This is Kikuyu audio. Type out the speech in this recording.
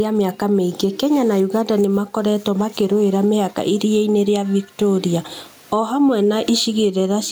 rĩa mĩaka mĩingĩ, Kenya na ũganda nĩ makoretwo makĩrũira mĩhaka iria-inĩ rĩaVictoria, o hamwe na icigĩrĩra